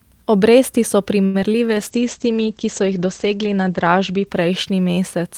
Obresti so primerljive s tistimi, ki so jih dosegli na dražbi prejšnji mesec.